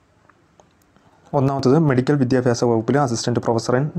ഒന്നാമത്തത് മെഡിക്കൽ വിദ്യാഭ്യാസ വകുപ്പിലെ അസിസ്റ്റൻറ്റ് പ്രൊഫസർ ഇൻ